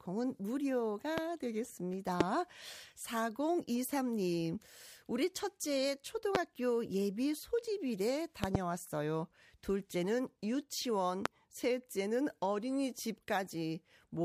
콩은 무료가 되겠습니다. 4023님, 우리 첫째 초등학교 예비 소집일에 다녀왔어요. 둘째는 유치원, 셋째는 어린이집까지